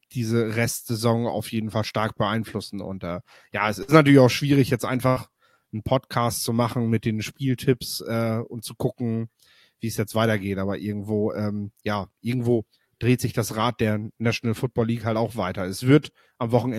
diese Restsaison auf jeden Fall stark beeinflussen. Und äh, ja, es ist natürlich auch schwierig, jetzt einfach einen Podcast zu machen mit den Spieltipps äh, und zu gucken, wie es jetzt weitergeht. Aber irgendwo, ähm, ja, irgendwo dreht sich das Rad der National Football League halt auch weiter. Es wird am Wochenende